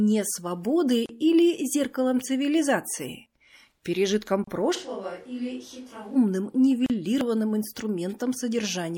несвободы или зеркалом цивилизации? Пережитком прошлого или хитроумным нивелированным инструментом содержания